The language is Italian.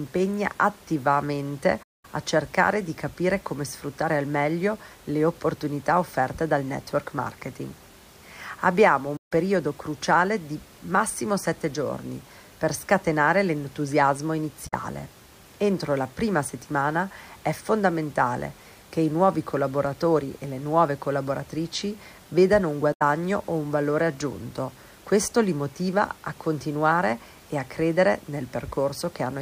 impegna attivamente a cercare di capire come sfruttare al meglio le opportunità offerte dal network marketing. Abbiamo un periodo cruciale di massimo 7 giorni per scatenare l'entusiasmo iniziale entro la prima settimana è fondamentale che i nuovi collaboratori e le nuove collaboratrici vedano un guadagno o un valore aggiunto. Questo li motiva a continuare e a credere nel percorso che hanno